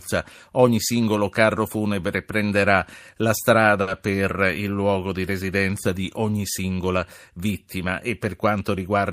ogni singolo carro funebre prenderà la strada per il luogo di residenza di ogni singola vittima e per quanto riguarda